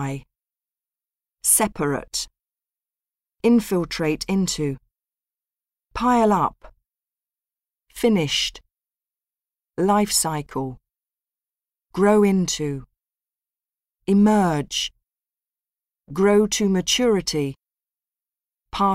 separate, infiltrate into, pile up, finished, life cycle, grow into, emerge, grow to maturity, pass